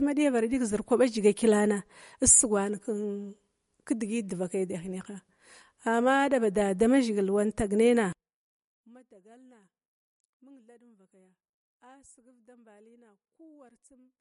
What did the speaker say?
ma diyavara diga kwaba dziga kyilana sugana kidigit devakaya da hineha amma adaba dadamazhigil wan tagnai na, ma dagalna mung thad mang vakaya, a sigiv dambalina kuwar tsum